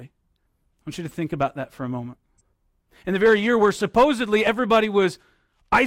I want you to think about that for a moment. In the very year where supposedly everybody was